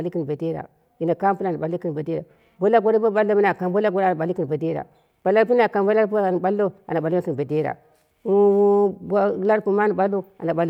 ɓalli gɨn bo dera yino kamo pɨla ana ɓalli gɨn bodera bo ɓalno na kang bo laguwat ana ɓalli gɨn bodera, bo larpu na kanghai ana ɓalli gɨn bo dera bo larpu an ɓallo ana ɓalli